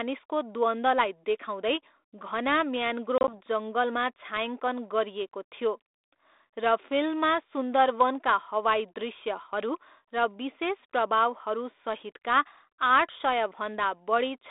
मानिसको द्वन्द्वलाई देखाउँदै घना म्यानग्रोभ जङ्गलमा छायाङ्कन गरिएको थियो, र फिल्ममा सुन्दरवनका हवाई दृश्यहरू र विशेष प्रभावहरूसहितका आठ सयभन्दा बढी